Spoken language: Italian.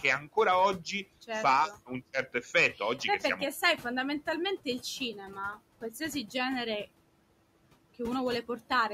che ancora oggi certo. fa un certo effetto. Oggi Beh, perché siamo... sai, fondamentalmente il cinema, qualsiasi genere che uno vuole portare,